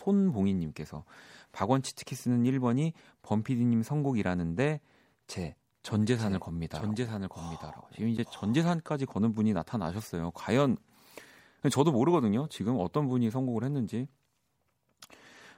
손봉희님께서 박원 치트키스는 1번이 범피디님 선곡이라는데 제 전재산을 겁니다라고. 와, 지금 이제 전재산까지 거는 분이 나타나셨어요. 과연 저도 모르거든요. 지금 어떤 분이 선곡을 했는지.